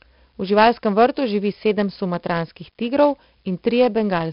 V živalskem vrtu živi sedem sumatranskih tigrov in trije bengalski.